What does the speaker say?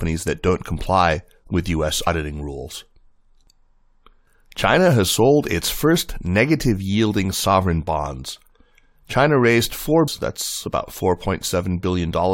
that don't comply with U.S. auditing rules. China has sold its first negative yielding sovereign bonds. China raised 4 that's about $4.7 billion